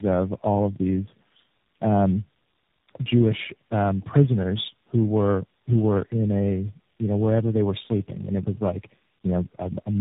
of all of these um, Jewish um, prisoners who were who were in a you know wherever they were sleeping, and it was like you know a, a